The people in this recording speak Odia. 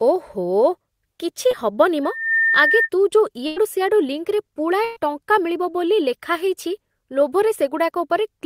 ଓହୋଃ, କିଛି ହବନି ମ, ଆଗେ ତୁ ଯୋଉ ଇଆଡ଼ୁ ସିଆଡ଼ୁ ଲିଙ୍କ୍‌ରେ ପୁଳାଏ ଟଙ୍କା ମିଳିବ ବୋଲି ଲେଖା ହେଇଛି, ଲୋଭରେ ସେଗୁଡ଼ାକ ଉପରେ